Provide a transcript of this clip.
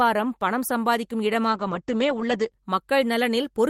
வியாபாரம் பணம் சம்பாதிக்கும் இடமாக மட்டுமே உள்ளது. மக்கள் நலனில்